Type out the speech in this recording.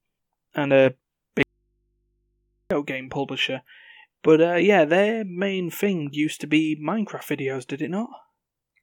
and a big video game publisher. But uh, yeah, their main thing used to be Minecraft videos, did it not?